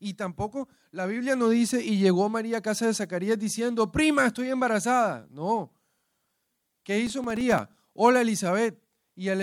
Y tampoco la Biblia no dice, y llegó María a casa de Zacarías diciendo, prima, estoy embarazada. No. ¿Qué hizo María? Hola Elizabeth. Y al